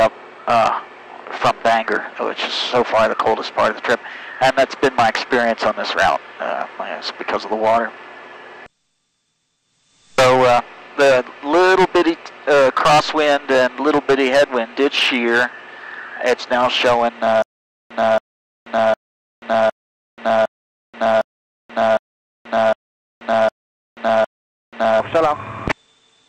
up. Uh, from Bangor, which is so far the coldest part of the trip. And that's been my experience on this route, uh, it's because of the water. So uh, the little bitty uh, crosswind and little bitty headwind did shear. It's now showing uh, Tok. So long.